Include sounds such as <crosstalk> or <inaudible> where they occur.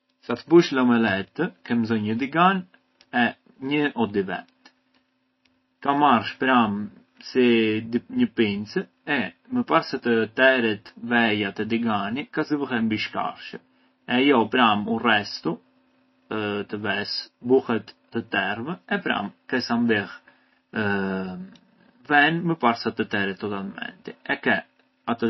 Sa të bushë la omelette, ke mbzonjë një digan e një o dy ve. Ka marrsh pra’ si- një pincë e më parë sa të teret veja te digani ka zësh fill e mbishkarsh e ajo pranë u restu të vesë buhet termë e pra’ ke sa mbyll <hesitation> venë më parë sa të teret totalmenti e ke ata